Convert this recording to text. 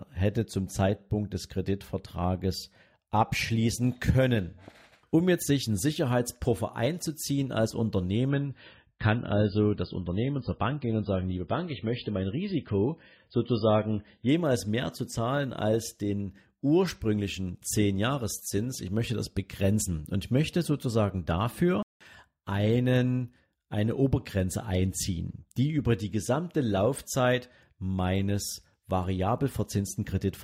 hätte zum Zeitpunkt des Kreditvertrages abschließen können. Um jetzt sich einen Sicherheitspuffer einzuziehen als Unternehmen, kann also das Unternehmen zur Bank gehen und sagen, liebe Bank, ich möchte mein Risiko sozusagen jemals mehr zu zahlen als den ursprünglichen 10-Jahreszins, ich möchte das begrenzen und ich möchte sozusagen dafür einen, eine Obergrenze einziehen, die über die gesamte Laufzeit meines variabel verzinsten